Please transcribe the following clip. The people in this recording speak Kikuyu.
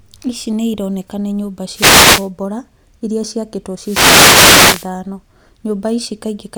Ici nĩ ironeka nĩ nyũmba cia gũkombora iria ciakĩtwo ciĩ cia ngoroba ithano. Nyũmba ici kaingĩ